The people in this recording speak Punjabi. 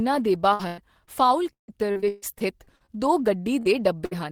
ਦੇ ਬਾਹਰ ਫਾਉਲ ਖੇਤਰ ਵਿੱਚ ਸਥਿਤ ਦੋ ਗੱਡੀ ਦੇ ਡੱਬੇ ਹਨ।